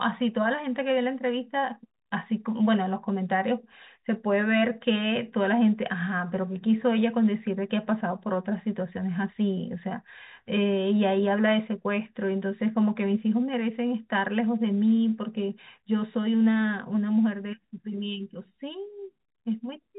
así, toda la gente que vio la entrevista, así como, bueno, en los comentarios se puede ver que toda la gente, ajá, pero ¿qué quiso ella con decir de que ha pasado por otras situaciones así? O sea, eh, y ahí habla de secuestro, y entonces como que mis hijos merecen estar lejos de mí porque yo soy una, una mujer de sufrimiento. Sí, es muy